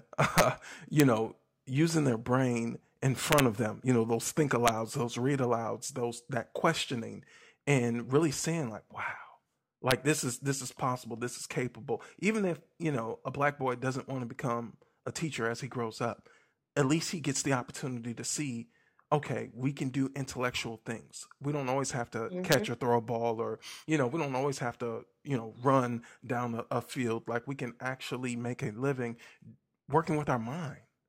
uh, you know using their brain in front of them you know those think alouds those read alouds those that questioning and really saying like wow like this is this is possible this is capable even if you know a black boy doesn't want to become a teacher as he grows up at least he gets the opportunity to see okay, we can do intellectual things. We don't always have to mm-hmm. catch or throw a ball or, you know, we don't always have to, you know, run down a, a field. Like we can actually make a living working with our mind.